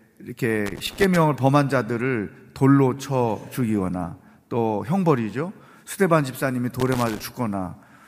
이렇게 십계명을 범한 자들을 돌로 쳐 죽이거나 또 형벌이죠. 수대반 집사님이 돌에 맞아 죽거나